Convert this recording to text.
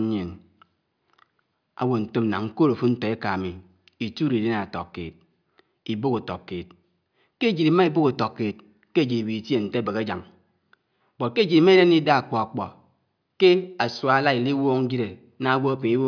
áwò ntòm nné kòd áfud ntọéké itùd idiáná átọkéd, ibòhò tọkéd. Kéjid imabòhò átọkéd kéjid iwitiě nté ákék áyáñg but kéjid imánáná idá ákpọkpọ ké ásuá iádiwọŋ jire náŋá gwò kémiwọñ